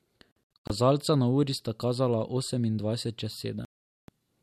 Kazalca na uri sta kazala osemindvajset čez sedem.